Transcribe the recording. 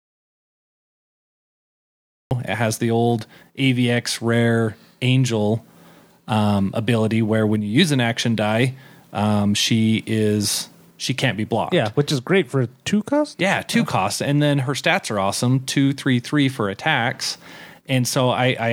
it has the old AVX rare angel um, ability where when you use an action die, um, she is she can't be blocked. Yeah, which is great for two costs. Yeah, two costs, and then her stats are awesome. Two, three, three for attacks, and so I, I